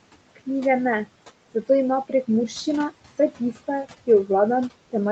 Knjige ne, za to ima prekmurščina, vsaj tista, ki jo obvladam,